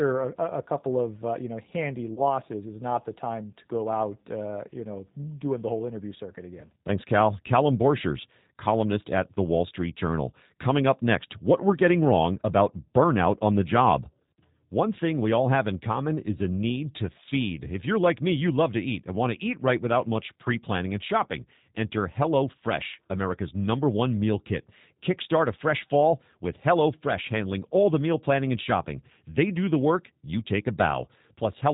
a, a couple of, uh, you know, handy losses is not the time to go out, uh, you know, doing the whole interview circuit again. Thanks, Cal. Callum Borchers columnist at The Wall Street Journal. Coming up next, what we're getting wrong about burnout on the job. One thing we all have in common is a need to feed. If you're like me, you love to eat and want to eat right without much pre planning and shopping. Enter HelloFresh, America's number one meal kit. Kickstart a fresh fall with HelloFresh handling all the meal planning and shopping. They do the work, you take a bow. Plus,